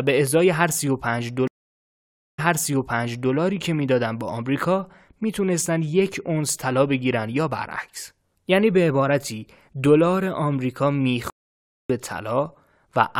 به ازای هر 35 دلاری که میدادن به آمریکا میتونستن یک اونس طلا بگیرن یا برعکس یعنی به عبارتی دلار آمریکا میخکوب به طلا و